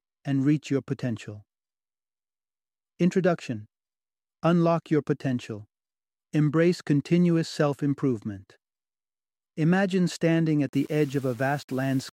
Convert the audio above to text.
and reach your potential. Introduction Unlock your potential. Embrace continuous self improvement. Imagine standing at the edge of a vast landscape